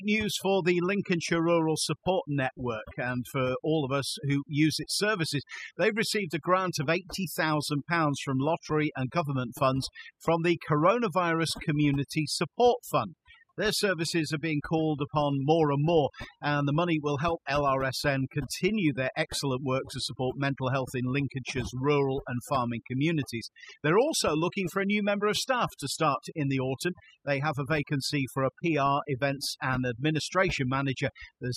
news for the Lincolnshire Rural Support Network and for all of us who use its services. They've received a grant of £80,000 from lottery and government funds from the Coronavirus Community Support Fund. Their services are being called upon more and more, and the money will help LRSN continue their excellent work to support mental health in Lincolnshire's rural and farming communities. They're also looking for a new member of staff to start in the autumn. They have a vacancy for a PR, events, and administration manager. There's